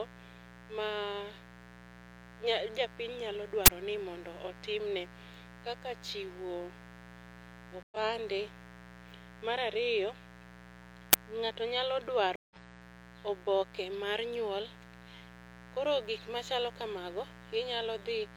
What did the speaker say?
ma japiny nyalo dwaro ni otimne, kaka chiwo opande. Marariyo, ng'ato nyalo dwaro oboke mar nyuol. koro gik machalo kamago, inyalo dhi